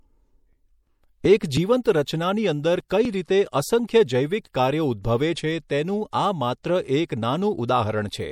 એક જીવંત રચનાની અંદર કઈ રીતે અસંખ્ય જૈવિક કાર્યો ઉદ્દભવે છે તેનું આ માત્ર એક નાનું ઉદાહરણ છે.